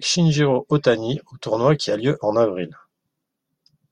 Shinjiro Otani au tournoi qui a lieu en avril.